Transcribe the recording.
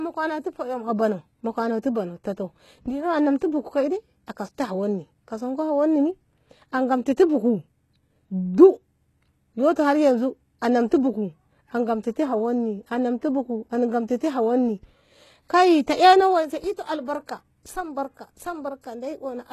moka noti hoino banoh moka noti banoh ta toh a namti bugu dai ka i a kasti hawaonni kasanko hawonni mi a ngamtiti bugu duk yoto har yanzu a namti bugu a ngamteti hawonni a namti bugu a ngamteti hawonni kai ta eino woi itko albarka sambarka- sambarka ndeyi ono